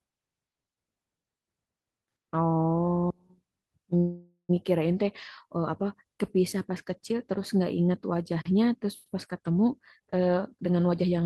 Oh, ini kirain teh oh, apa kepisah pas kecil terus nggak inget wajahnya terus pas ketemu eh, dengan wajah yang